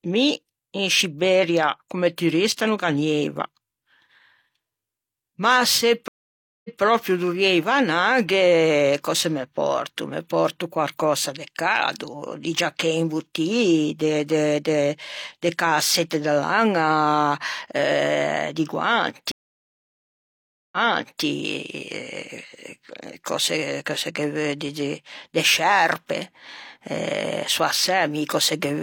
Mi in Sciberia comme turista no gh'anieiva, ma se pròprio dovieiva anâghe, cöse me pòrto? Me pòrto quarcösa de cado, di giachê imbottii, de de de cäsette de laña eh di guanti, cöse cöse ghe veu di di de scerpe, sò assæ mi cöse ghe